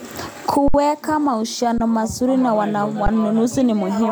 Kuweka mahusiano mazuri na wanunuzi ni muhimu.